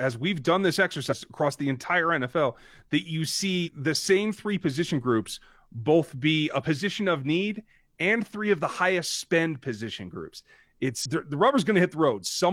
as we've done this exercise across the entire NFL, that you see the same three position groups both be a position of need and three of the highest spend position groups. It's the, the rubber's going to hit the road.